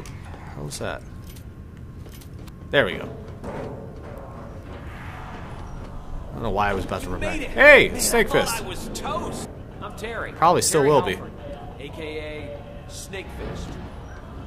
how was that? There we go don't know why I was about to run back. Hey, Snakefist. Snake Fist. I was toast. I'm Terry. Probably Terry still will be. AKA Snake Fist.